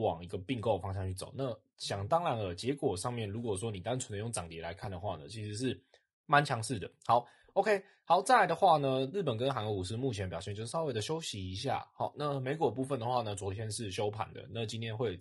往一个并购方向去走。那想当然了，结果上面如果说你单纯的用涨跌来看的话呢，其实是蛮强势的。好，OK，好，再来的话呢，日本跟韩国股市目前表现就是稍微的休息一下。好，那美股部分的话呢，昨天是休盘的，那今天会